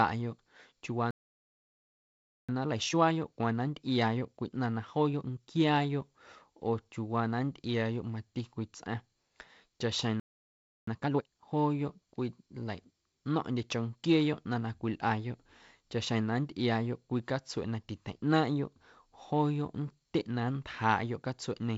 chiuuwaa na nleixuaayoꞌ cwaaⁿ na nntꞌiaayoꞌ cwii ꞌnaⁿ na jooyoꞌ nquiaayoꞌ oo chiuuwaa na nntꞌiaayoꞌ mati cwii tsꞌaⁿ chaꞌxjeⁿ na calueꞌ jooyo cwileiꞌno̱ⁿꞌndye chonquieeyoꞌ ꞌnaⁿ na cwilꞌayoꞌ chaꞌxjeⁿ na nntꞌiaayoꞌ cwii catsueꞌ na titeiꞌnaaⁿꞌyoꞌ jooyoꞌ nntyeꞌ na nntjaaꞌyoꞌ catsueꞌñeeⁿ